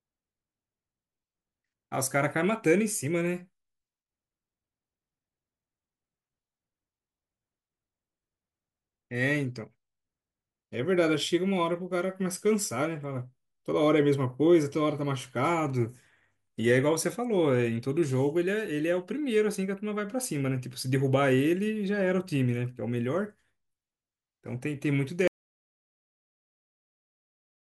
Ah, os caras caem matando em cima, né? É, então. É verdade, acho que chega uma hora que o cara começa a cansar, né? Fala, toda hora é a mesma coisa, toda hora tá machucado. E é igual você falou, é, em todo jogo ele é, ele é o primeiro, assim, que a turma vai pra cima, né? Tipo, se derrubar ele, já era o time, né? Porque é o melhor. Então tem, tem muito dessa